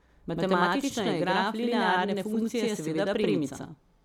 Matematično je graf linearne funkcije seveda premica.